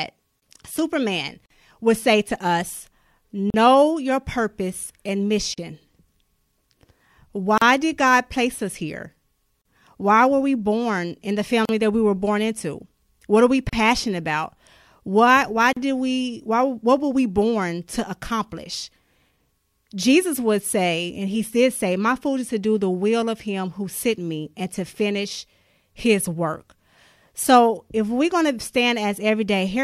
Superman would say to us, Know your purpose and mission. Why did God place us here? Why were we born in the family that we were born into? What are we passionate about? Why why did we why what were we born to accomplish? Jesus would say, and he did say, My food is to do the will of him who sent me and to finish his work. So if we're going to stand as everyday